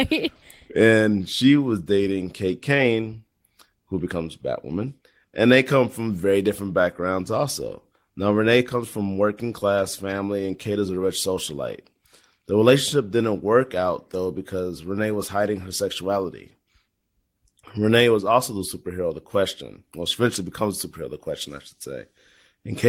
right. And she was dating Kate Kane, who becomes Batwoman. And they come from very different backgrounds also. Now, Renee comes from working class family, and Kate is a rich socialite. The relationship didn't work out, though, because Renee was hiding her sexuality. Renee was also the superhero of the question. Well, she eventually becomes the superhero of the question, I should say. And